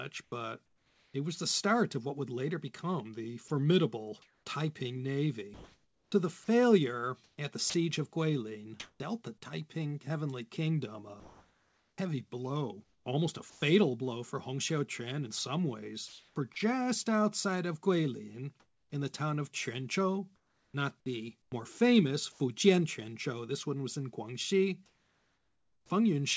but it was the start of what would later become the formidable Taiping Navy. So the failure at the siege of Guilin dealt the Taiping Heavenly Kingdom a heavy blow, almost a fatal blow for Hong Xiuquan in some ways, for just outside of Guilin, in the town of Quanzhou, not the more famous Fujian Quanzhou, this one was in Guangxi, Feng